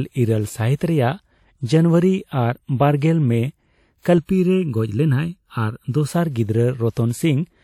ᱤᱨᱟᱹᱞ ᱥᱟᱹᱦᱤᱛ ᱨᱮᱨᱟᱜ ᱡᱟᱱᱩᱣᱟᱹᱨᱤ ᱟᱨ ᱵᱟᱨᱜᱮᱞ ᱢᱮ ᱠᱟᱞᱯᱤ ᱨᱮ ᱜᱚᱡᱽ ᱞᱮᱱᱟᱭ ᱟᱨ ᱫᱚᱥᱟᱨ ᱜᱤᱫᱽᱨᱟᱹ ᱨᱚᱛᱚᱱ ᱥᱤᱝ